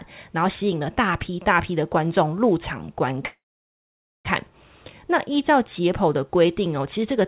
然后吸引了大批大批的观众入场观看。那依照解剖的规定哦，其实这个